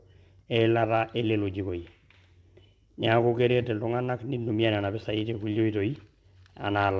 e ilata e lelo jokoii, neaku keret iltunganak nintumiaa nena pesai too nkule oitoi anaa